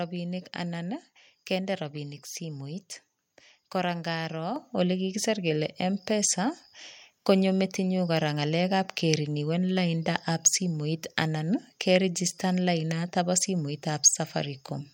rabiinik anan kende rabiinik simoit, kora ngaro olekikisir kele m-pesa, konyo metinyu kora ngalekab kerinuen laindab simoit anan kerijistan lainata bo simoitab Safaricom.